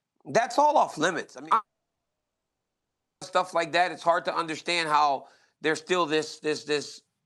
that's all off limits. I mean, stuff like that, it's hard to understand how there's still this this this